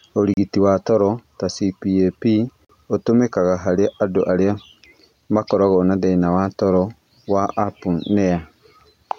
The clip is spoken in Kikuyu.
Ũrigiti wa toro ta CPAP ũtũmĩkaga harĩ andũ arĩa makoragwo na thĩna wa toro wa apnea.